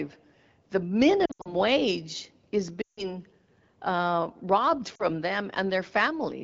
the minimum wage is being uh, robbed from them and their families.